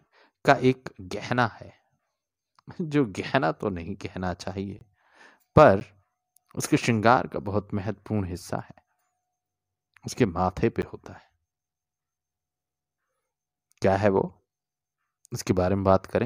का एक गहना है जो गहना तो नहीं कहना चाहिए पर उसके श्रृंगार का बहुत महत्वपूर्ण हिस्सा है उसके माथे पे होता है क्या है वो इसके बारे में बात करें